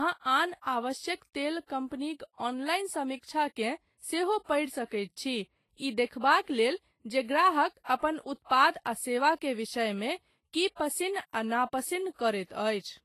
अहाँ आन आवश्यक तेल कम्पनीक ऑनलाइन समीक्षाकेँ सेहो पढ़ि सकैत छी, ई देखबाक लेल जे ग्राहक अपन उत्पाद आ सेवा के विषयमे की पसिन्न आ नापसिन्न करैत अछि।